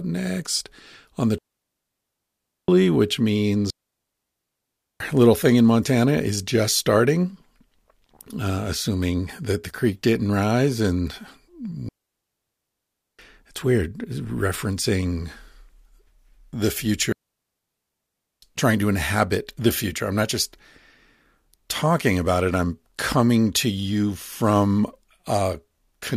next on the probably, which means little thing in Montana is just starting, uh, assuming that the creek didn't rise and It's weird referencing the future trying to inhabit the future. I'm not just talking about it, I'm coming to you from a